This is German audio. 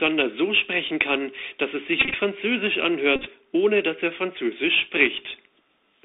Alexander so sprechen kann, dass es sich wie französisch anhört, ohne dass er französisch spricht.